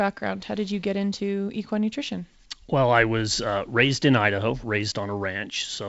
background? How did you get into equine nutrition? Well, I was uh, raised in Idaho, raised on a ranch.